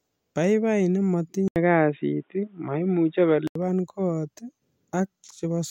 babait ne matinye kasit maimuche kolipan kot ak che bo